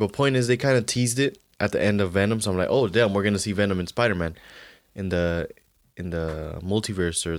but point is they kind of teased it at the end of venom so i'm like oh damn we're gonna see venom and spider-man in the in the multiverse or